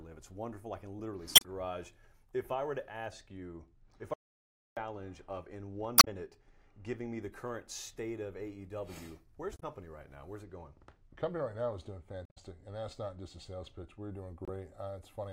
live. It's wonderful. I can literally see garage if I were to ask you, if I challenge of in one minute giving me the current state of AEW, where's company right now? Where's it going? The company right now is doing fantastic, and that's not just a sales pitch. We're doing great. Uh, it's funny.